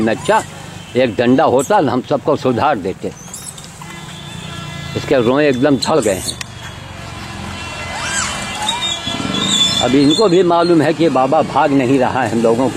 में अच्छा एक डंडा होता ना हम सबको सुधार देते इसके रोए एकदम झड़ गए हैं अभी इनको भी मालूम है कि बाबा भाग नहीं रहा है हम लोगों के